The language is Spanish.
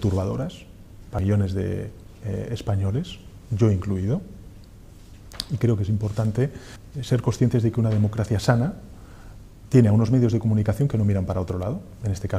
perturbadoras para millones de eh, españoles, yo incluido, y creo que es importante ser conscientes de que una democracia sana tiene a unos medios de comunicación que no miran para otro lado, en este